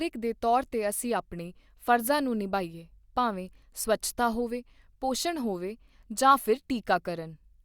ਦੇ ਤੌਰ ਤੇ ਅਸੀਂ ਆਪਣੇ ਫ਼ਰਜ਼ਾਂ ਨੂੰ ਨਿਭਾਈਏ, ਭਾਵੇਂ ਸਵੱਛਤਾ ਹੋਵੇ, ਪੋਸ਼ਣ ਹੋਵੇ ਜਾਂ ਫਿਰ ਟੀਕਾਕਰਣ।